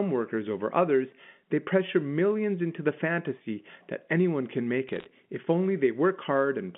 workers over others, they pressure millions into the fantasy that anyone can make it if only they work hard and